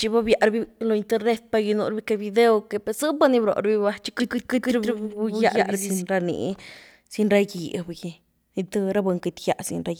bá bía raví loh internet pagi ni nú rabi que video, que internet que, per zëpa ni bróh rabi va txi queity queity rabi gýah rabí sin ra nii, sin rá gýhb gy, nii tuby ra buny queity gýah sin ra